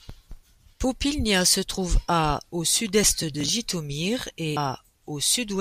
Popilnia se trouve à au sud-est de Jytomyr et à au sud-ouest